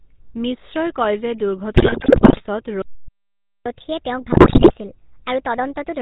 মিশ্ৰই কয় যে দুৰ্ঘটনাটোৰ পাছত ৰথীয়ে তেওঁক ভাবুকি দিছিল আৰু তদন্তটোত